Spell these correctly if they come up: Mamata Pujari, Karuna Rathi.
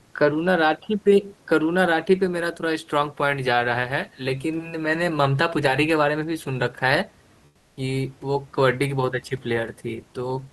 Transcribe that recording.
करुणा राठी पे करुणा राठी पे मेरा थोड़ा स्ट्रांग पॉइंट जा रहा है लेकिन मैंने ममता पुजारी के बारे में भी सुन रखा है कि वो कबड्डी की बहुत अच्छी प्लेयर थी तो